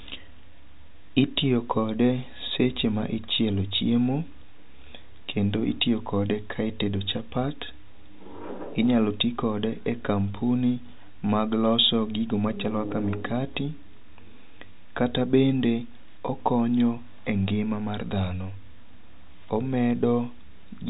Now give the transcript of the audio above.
Itiyokode seche ma ichielo chiemo, kendo itiyokode ka itedo chapat, inyalo ti kode e kampuni mag loso gigo machalo kaka mikati kata bende okonyo e ngi'ma mar thano, omedo